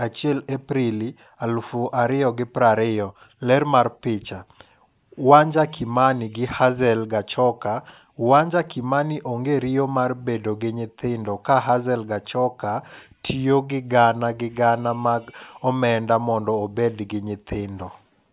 ,1 Aprili 2020.Ler mar picha, Wanja Kimani gi Hazel Gachoka. Wanja Kimani onge riyo mar bedo gi nyithindo ka Hazel Gachoka tiyo gi gana gi gana mag omenda mondo obed gi nyithindo.